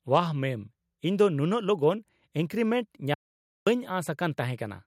ᱵᱟᱦ, ᱢᱮᱢ ! ᱤᱧ ᱫᱚ ᱱᱩᱱᱟᱹᱜ ᱞᱚᱜᱚᱱ ᱤᱱᱠᱨᱤᱢᱮᱱᱴ ᱧᱟᱢ ᱵᱟᱹᱧ ᱟᱥ ᱟᱠᱟᱱ ᱛᱟᱦᱮᱸ ᱠᱟᱱᱟ !